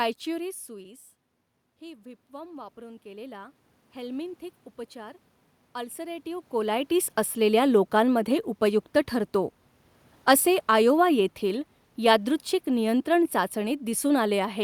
Trichuris suis ही whipworm वापरून केलेला हेल्मिंथिक उपचार अल्सरेटिव्ह कोलायटिस असलेल्या लोकांमध्ये उपयुक्त ठरतो, असे आयोवा येथील यादृच्छिक नियंत्रण चाचणीत दिसून आले आहे.